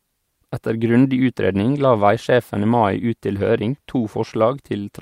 Etter grundig utredning la veisjefen i mai ut til høring to forslag til